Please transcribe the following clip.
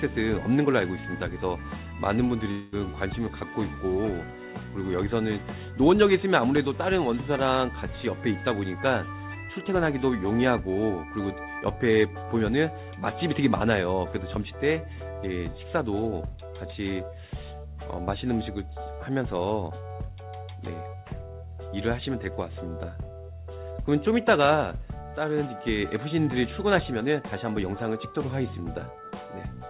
없는 걸로 알고 있습니다. 그래서 많은 분들이 지금 관심을 갖고 있고 그리고 여기서는 노원역에 있으면 아무래도 다른 원수사랑 같이 옆에 있다 보니까 출퇴근하기도 용이하고 그리고 옆에 보면은 맛집이 되게 많아요. 그래서 점심 때 예, 식사도 같이 어, 맛있는 음식을 하면서 네, 일을 하시면 될 것 같습니다. 그럼 좀 이따가 다른 이렇게 FC인들이 출근하시면은 다시 한번 영상을 찍도록 하겠습니다. 네.